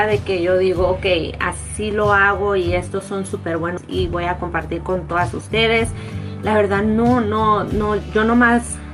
de que yo digo, ok, así lo hago y estos son súper buenos y voy a compartir con todas ustedes. La verdad, no, no, no, yo nomás